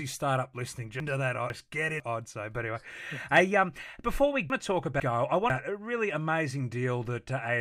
startup listening, just get into that, I, would say. But anyway, hey, um, before we go, I want to talk about a really amazing deal that uh,